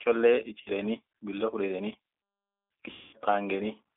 guren chiren dum bakulifat guren ama shapa midasen